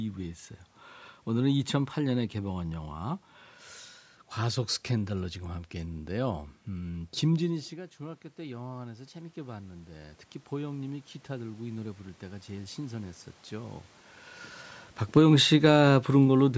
2부에 있어요. 오늘은 2008년에 개봉한 영화 과속 스캔들로 지금 함께 했는데요. 음, 김진희 씨가 중학교 때 영화관에서 재밌게 봤는데 특히 보영님이 기타 들고 이 노래 부를 때가 제일 신선했었죠. 박보영 씨가 부른 걸로 돼